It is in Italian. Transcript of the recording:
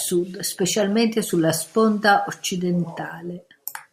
sud, specialmente sulla sponda occidentale.